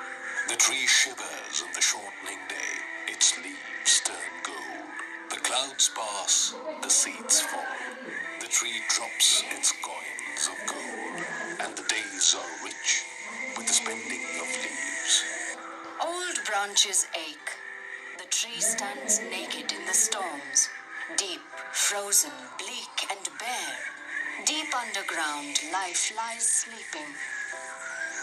The tree shivers in the shortening day, its leaves turn gold. The clouds pass, the seeds fall. The tree drops its coins of gold, and the days are rich with the spending of leaves. Old branches ache. The tree stands naked in the storms. Deep, frozen, bleak, and bare, deep underground, life lies sleeping.